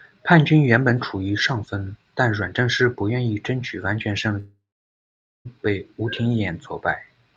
叛军原本处于上风，但阮正诗不愿意争取完全胜被吴廷琰挫败。